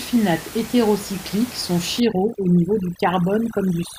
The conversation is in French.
héterocycliques sont chiraux au niveau du carbone comme du